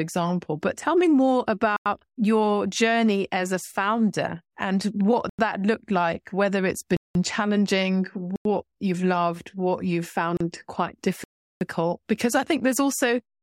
example, but tell me more about your journey as a founder and what that looked like, whether it's been challenging, what you've loved, what you've found quite difficult. Because I think there's also